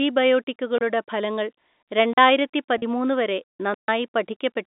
ആൻറിബയോട്ടിക്കുകളുടെ ഫലങ്ങൾ രണ്ടായിരത്തി പതിമൂന്നു വരെ നന്നായി പഠിക്കപ്പെട്ടിട്ടില്ല.